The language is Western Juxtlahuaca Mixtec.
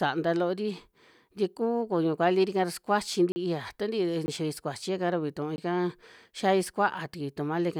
sa nta lo ri, nti kuu kuñu kua li ri ka ra skua chi nti'i ya. ta nti'i ni xi yo i skua chi a ka ra ví tu ika xai skua tu ki tómale